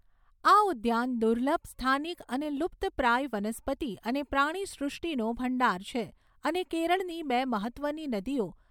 આ ઉદ્યાન દુર્લભ, સ્થાનિક અને લુપ્તપ્રાય વનસ્પતિ અને પ્રાણીસૃષ્ટિનો ભંડાર છે અને કેરળની બે મહત્ત્વની નદીઓ